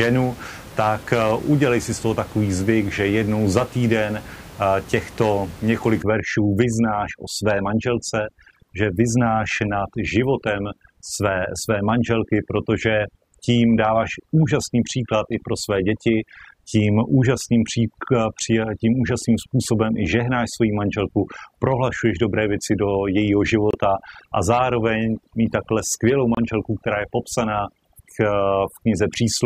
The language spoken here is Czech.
ženu, tak eh, udělej si z toho takový zvyk, že jednou za týden eh, těchto několik veršů vyznáš o své manželce, že vyznáš nad životem své, své manželky, protože tím dáváš úžasný příklad i pro své děti, tím úžasným, příklad, tím úžasným způsobem i žehnáš svoji manželku, prohlašuješ dobré věci do jejího života a zároveň mít takhle skvělou manželku, která je popsaná Eh, v knize Přísloví